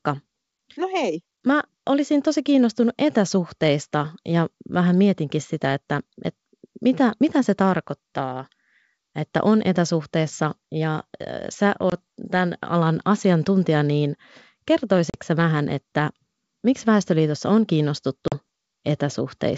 No hei. Mä olisin tosi kiinnostunut etäsuhteista ja vähän mietinkin sitä, että, että mitä, mitä se tarkoittaa, että on etäsuhteessa ja äh, sä oot tämän alan asiantuntija, niin kertoisitko sä vähän, että miksi Väestöliitossa on kiinnostuttu etäsuhteista